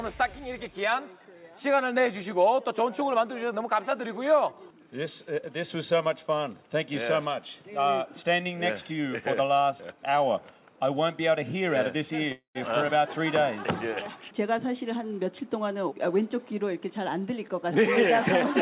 시간을 내주시고 또 좋은 추억을 만들어주셔서 너무 감사드리고요. This, uh, this was so much fun. Thank you yeah. so much. Uh, standing next yeah. to you for the last hour. I won't be able to hear out of this ear for about three days. 제가 사실 한 며칠 동안은 왼쪽 귀로 이렇게 잘 안 들릴 것 같습니다. 강정